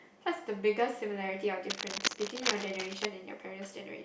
what's the biggest similarity or difference between your generation and your parent's generation